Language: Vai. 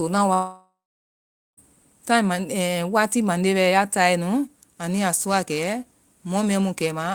tp naa wa tai man ɛɛɛ wati mande ya taae nu, anu yaa sɔa kɛ mɔ mɛɛ mu kɛima, anu fɛa